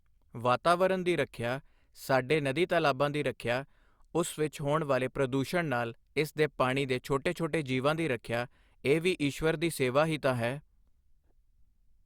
ਵਾਤਾਵਰਨ ਦੀ ਰੱਖਿਆ, ਸਾਡੇ ਨਦੀ ਤਲਾਬਾਂ ਦੀ ਰੱਖਿਆ, ਉਸ ਵਿੱਚ ਹੋਣ ਵਾਲੇ ਪ੍ਰਦੂਸ਼ਣ ਨਾਲ ਇਸ ਦੇ ਪਾਣੀ ਦੇ ਛੋਟੇ ਛੋਟੇ ਜੀਵਾਂ ਦੀ ਰੱਖਿਆ ਇਹ ਵੀ ਈਸ਼ਵਰ ਦੀ ਸੇਵਾ ਹੀ ਤਾਂ ਹੈ।